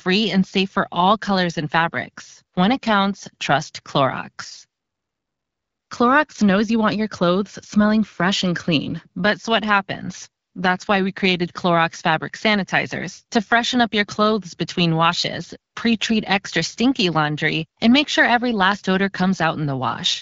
free and safe for all colors and fabrics. When it counts, trust Clorox. Clorox knows you want your clothes smelling fresh and clean, but what happens. That's why we created Clorox fabric sanitizers to freshen up your clothes between washes, pre treat extra stinky laundry, and make sure every last odor comes out in the wash.